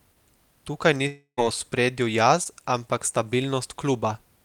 Tukaj ospredju jaz, ampak stabilnost kluba.